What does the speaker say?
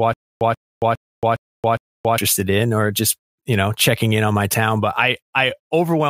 interested in, or just you know checking in on my town. But I I overwhelmed